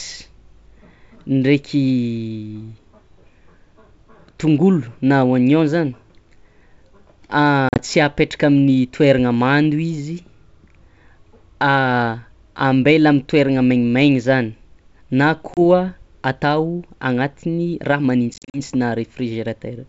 ndraiky tongolo na oignon zany tsy apaitraka amin'ny toairagana mando izy ambaila amy toairagna maignimaigny zany na koa atao agnatin'ny raha manintsinintsy na réfrigerateur.